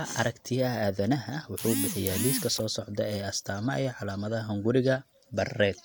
Aragtiyaha Aadanaha wuxuu bixiyaa liiska soo socda ee astamaha iyo calaamadaha hunguriga Barrett.